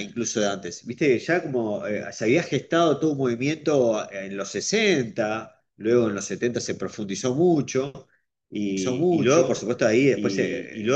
incluso de antes, viste, ya como eh, se había gestado todo un movimiento en los 60 luego en los 70 se profundizó mucho, y, y luego, por supuesto, ahí después eh,